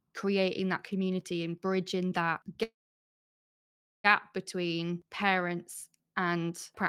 creating that community and bridging that gap between parents and